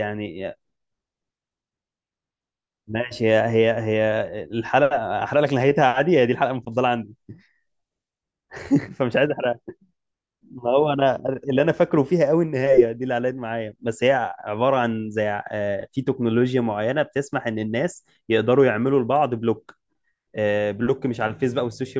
يعني ماشي هي هي هي الحلقه احرق لك نهايتها عادي هي دي الحلقه المفضله عندي فمش عايز احرقها ما هو انا اللي انا فاكره فيها قوي النهايه دي اللي علقت معايا بس هي عباره عن زي آه، في تكنولوجيا معينه بتسمح ان الناس يقدروا يعملوا لبعض بلوك آه، بلوك مش على الفيسبوك او السوشيال